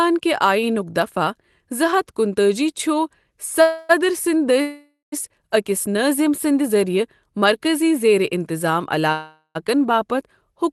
کہِ ٲییٖنُک دفعہ زٕ ہتھ کُنہٕ تٲجی چُھ صدر سٕنٛدِ دٔسۍ أکِس نٲظِم سٕنٛدِ ذٔریعہٕ مركزی زیرِ اِنتطام علاقن باپت